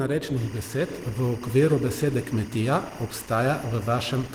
narečnih besed v okviru besede kmetija obstaja v vašem